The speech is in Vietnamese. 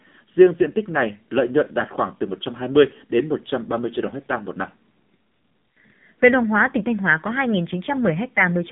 Riêng diện tích này, lợi nhuận đạt khoảng từ 120 đến 130 triệu đồng hecta một năm. Huyện Hoàng Hóa, tỉnh Thanh Hóa có 2.910 ha nuôi